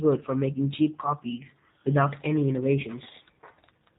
good for making cheap copies, without any innovations.